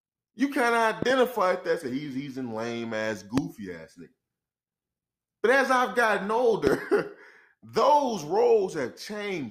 you kind of identify that so he's he's in lame ass, goofy ass nigga. But as I've gotten older, those roles have changed